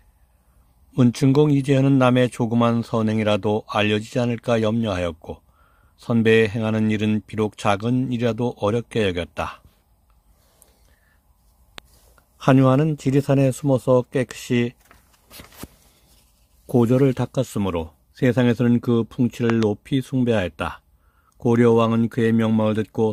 문충공 이재현은 남의 조그만 선행이라도 알려지지 않을까 염려하였고 선배의 행하는 일은 비록 작은 일이라도 어렵게 여겼다. 한유아는 지리산에 숨어서 깨끗이 고조를 닦았으므로 세상에서는 그 풍치를 높이 숭배하였다. 고려왕은 그의 명망을 듣고